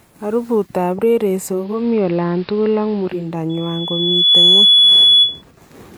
Arubuutab reresook komii olon tugul ak muriindo nywan komiten ngweny